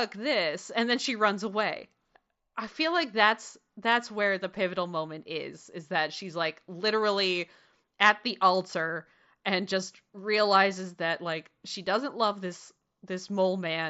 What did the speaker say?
Fuck this. And then she runs away. I feel like that's that's where the pivotal moment is, is that she's like literally at the altar and just realizes that like she doesn't love this this mole man